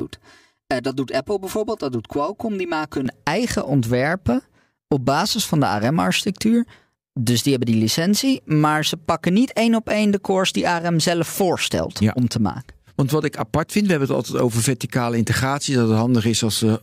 doet. Eh, dat doet Apple bijvoorbeeld, dat doet Qualcomm. Die maken hun eigen ontwerpen op basis van de ARM-architectuur. Dus die hebben die licentie, maar ze pakken niet één op één de cores die ARM zelf voorstelt om te maken. Want wat ik apart vind, we hebben het altijd over verticale integratie. Dat het handig is als, ze